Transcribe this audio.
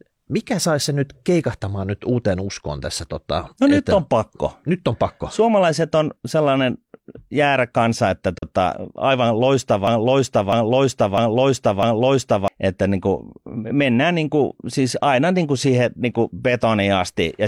Mikä saisi se nyt keikahtamaan nyt uuteen uskoon tässä? Tota, no että, nyt on pakko. Nyt on pakko. Suomalaiset on sellainen jääräkansa, että tota, aivan loistava, että niin kuin mennään niin kuin, siis aina niin kuin siihen niin kuin betoniin asti ja no,